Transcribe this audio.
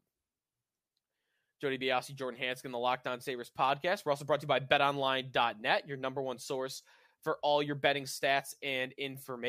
Joe DiBiase, Jordan Hanskin, the Locked On Sabres podcast. We're also brought to you by betonline.net, your number one source for all your betting stats and information.